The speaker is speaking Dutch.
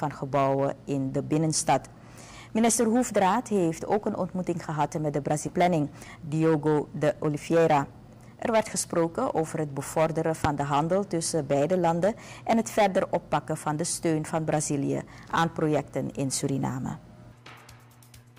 van gebouwen in de binnenstad. Minister Hoefdraad heeft ook een ontmoeting gehad met de Braziliaanse Planning, Diogo de Oliveira. Er werd gesproken over het bevorderen van de handel tussen beide landen en het verder oppakken van de steun van Brazilië aan projecten in Suriname.